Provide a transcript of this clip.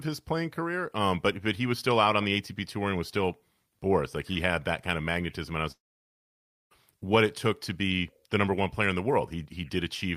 his playing career. Um, but but he was still out on the ATP tour and was still Boris. Like he had that kind of magnetism. And I was what it took to be the number one player in the world. He he did achieve